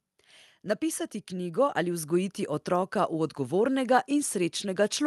Napisati knjigo ali vzgojiti otroka v odgovornega in srečnega